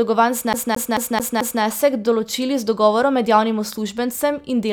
dolgovan znesek določili z dogovorom med javnim uslužbencem in